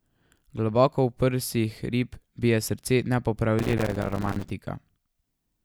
Globoko v prsih rib bije srce nepopravljivega romantika.